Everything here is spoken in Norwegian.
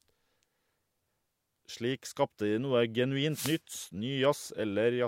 Slik skapte de noe genuint nytt - ny jazz, eller